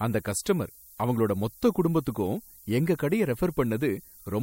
அந்த கஸ்டமர் அவங்களோட மொத்த குடும்பத்துக்கும் எங்க கடையை ரெஃபர் பண்ணது